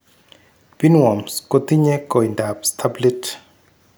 Pinworms kotinye koindab staplit